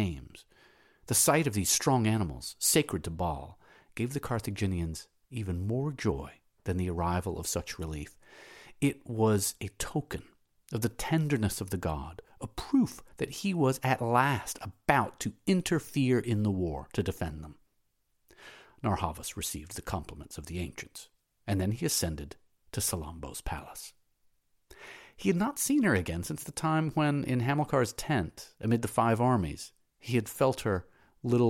names. The sight of these strong animals, sacred to Baal, gave the Carthaginians even more joy than the arrival of such relief. It was a token of the tenderness of the god a proof that he was at last about to interfere in the war to defend them. Narr'Havas received the compliments of the ancients, and then he ascended to Salammbo's palace. He had not seen her again since the time when, in Hamilcar's tent, amid the five armies, he had felt her little,